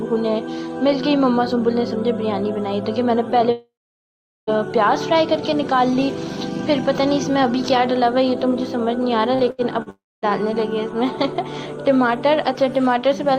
بھونے مل کے ہی مما سنبل نے سمجھے بریانی بنائی تو کہ میں نے پہلے پیاز فرائی کر کے نکال لی پھر پتہ نہیں اس میں ابھی کیا ڈلا ہوا یہ تو مجھے سمجھ نہیں آ رہا لیکن اب ڈالنے لگے اس میں ٹماٹر اچھا ٹماٹر سے پہلے